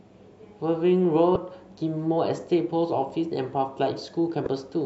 Worthing Road Ghim Moh Estate Post Office and Pathlight School Campus Two